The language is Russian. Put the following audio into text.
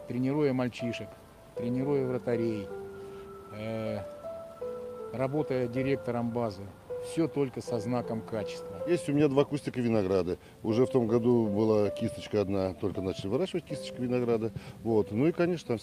тренируя мальчишек, тренируя вратарей, э, работая директором базы, все только со знаком качества. Есть у меня два кустика винограда. Уже в том году была кисточка одна, только начали выращивать кисточку винограда. Вот. Ну и, конечно, там